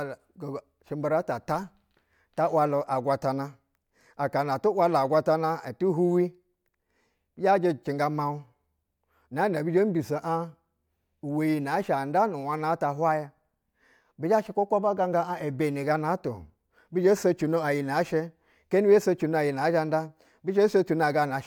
ba ashɛmbɛrɛ ta at aba watu agwatana, akana atu walu agwatana eti huwi, bizhɛ jɛcɛnga miauŋ nɛɛnɛ ɛbi zhɛ bo mbiso uwɛ iyi nɛ ashɛ anda nu nwana ta hwai bi zha shɛ kwakwa ba ganga ebeni gana ta-o, bi zhɛ soano aɧ yinɛ ashɛ kona bizhɛ socino an uji nɛ azhɛ nda bi zhɛ socino an uji nɛ azhɛ nda bi zhɛ socina an ga na shɛ